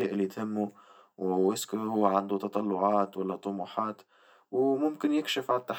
اللي تهمو ويذكرعندو تطلعات والا طموحات ويمكن يكشف على